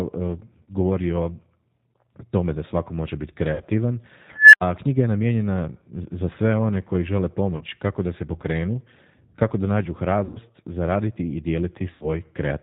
e, govori o tome da svako može biti kreativan, a knjiga je namijenjena za sve one koji žele pomoć kako da se pokrenu, kako da nađu hrabrost zaraditi i dijeliti svoj kreativni